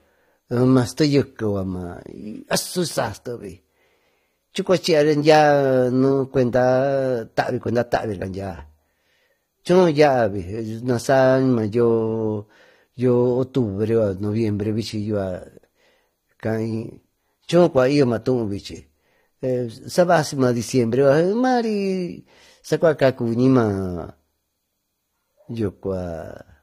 a maa sete yeke yucua asu y sasite vi chucua chiyry diya nuú cuenda taaabiri caandya choo yaa nasaa mayoo noviembre caiyo maa tuú bichi sabasi ma diciembre sacua kacuviñi maa